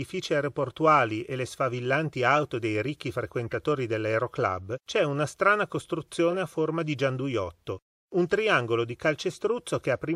edifici aeroportuali e le sfavillanti auto dei ricchi frequentatori dell'aeroclub c'è una strana costruzione a forma di gianduiotto, un triangolo di calcestruzzo che a prima